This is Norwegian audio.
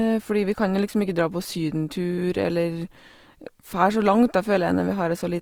Fordi vi kan jo liksom ikke dra på sydentur eller fær så langt, da, føler jeg, når vi har ei så